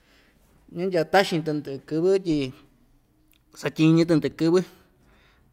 ñandyaa taxin tandɨꞌɨ kɨvɨ tyi satyiñi tandɨꞌɨ kɨvɨ